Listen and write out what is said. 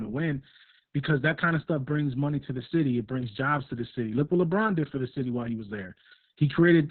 them to win. Because that kind of stuff brings money to the city. It brings jobs to the city. Look what LeBron did for the city while he was there. He created